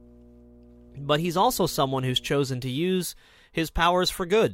But he's also someone who's chosen to use his powers for good,